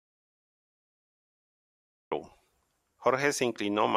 Kairo, Jorge se inclinó